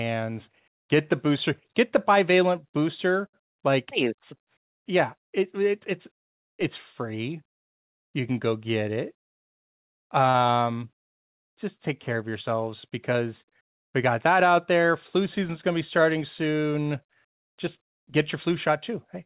hands. Get the booster. Get the bivalent booster. Like, nice. yeah, it, it it's it's free. You can go get it. Um, just take care of yourselves because we got that out there. Flu season's going to be starting soon. Just get your flu shot too. Hey,